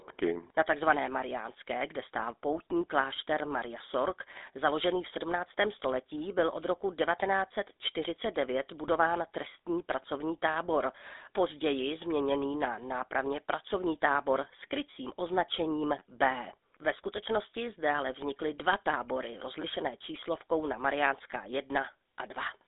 chatky. Na takzvané Mariánské, kde stál poutní klášter Maria Sork, založený v 17 století byl od roku 1949 budován trestní pracovní tábor, později změněný na nápravně pracovní tábor s krycím označením B. Ve skutečnosti zde ale vznikly dva tábory, rozlišené číslovkou na Mariánská 1 a 2.